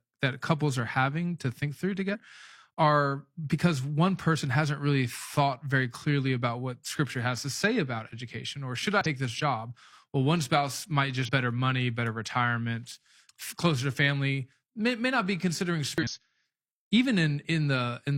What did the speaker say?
that couples are having to think through together are because one person hasn't really thought very clearly about what scripture has to say about education or should I take this job? Well, one spouse might just better money, better retirement, f- closer to family, may, may not be considering spiritual experience, even in in the in